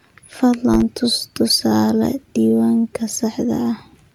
Fadlan tus tusaale diiwaanka saxda ah.